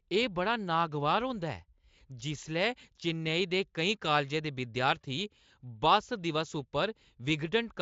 एह् बड़ा नागवार होंदा ऐ जिसलै चेन्नई दे केईं कालजें दे विद्यार्थी बस दिवस उप्पर विघटनकारी